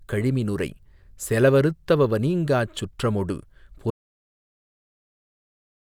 கழிமி னுரைசெல வெறுத்தவவ னீங்காச் சுற்றமொடு பஃறோ